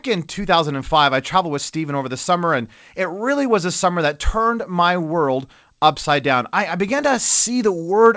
in 2005, I traveled with Stephen over the summer, and it really was a summer that turned my world upside down. I, I began to see the Word